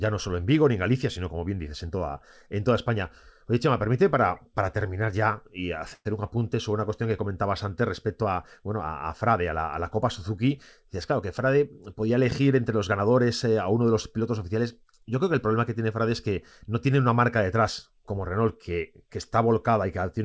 ya no solo en Vigo ni en Galicia, sino como bien dices, en toda, en toda España. Oye, Chema, permite para, para terminar ya y hacer un apunte sobre una cuestión que comentabas antes respecto a, bueno, a, Frade, a la, Copa Suzuki. Dices, claro, que Frade podía elegir entre los ganadores eh, a uno de los pilotos oficiales yo creo que el problema que tiene Frade es que no tiene una marca detrás como Renault que, está volcada y que tiene